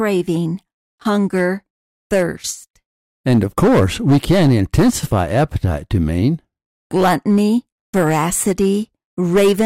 craving, hunger, thirst. And of course, we can intensify appetite to mean gluttony, voracity,